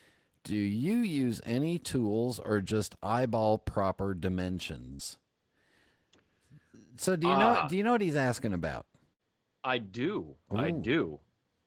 Do you use any tools or just eyeball proper dimensions? So do you uh, know ah. do you know what he's asking about? I do. Ooh. I do.